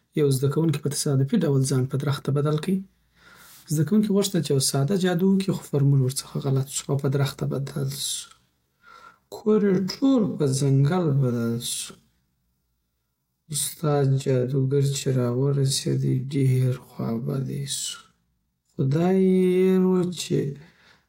یوه زده کوونکی په تصادفي ډول ځان په درخته بدل کی زده کوونکی غوښتل یو ساده جادو وکی، خو فورمول یی ورڅخه غلط سو او په درخته بدل سو کور یی ټول په ځنکل بدل سو استاد جادوګر چې راورسېدی ډېر خوابدی سو خو دا یی هیر وو چی